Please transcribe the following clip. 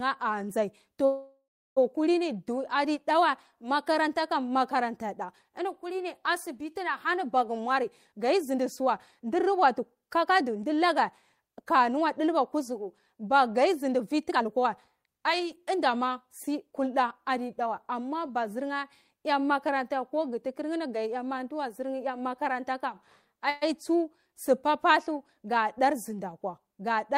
a tsai, inikam adi dawa makaranta kan makaranta, ini kuli asibitini aku muan kati sinisuwa tu rubuati kagatu tunaka, ka laha dilba kasuku kadisino inam taka lukwa, ai infama fi kulda amma basirye a makaranta, kutu kirye bakati a makaratuwa ai tsu papathle ka dar tsini